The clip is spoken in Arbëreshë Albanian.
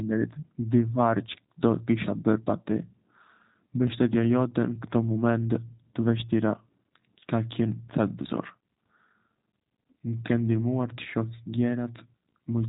Faleminderit. Ngë di çfarë do të kisha bërë pa ty... mbështetja jote në këto momente të vështira ka qenë thelbësore. Më ke ndihmuar të shoh gjërat më